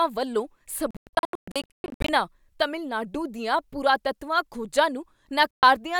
ਵੱਲੋਂ ਸਬੂਤਾਂ ਨੂੰ ਦੇਖੇ ਬਿਨਾਂ ਤਾਮਿਲਨਾਡੂ ਦੀਆਂ ਪੁਰਾਤੱਤਵ ਖੋਜਾਂ ਨੂੰ ਨਕਾਰਦੀਆਂ